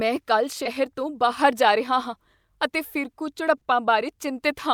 ਮੈਂ ਕੱਲ੍ਹ ਸ਼ਹਿਰ ਤੋਂ ਬਾਹਰ ਜਾ ਰਿਹਾ ਹਾਂ ਅਤੇ ਫਿਰਕੂ ਝੜਪਾਂ ਬਾਰੇ ਚਿੰਤਤ ਹਾਂ।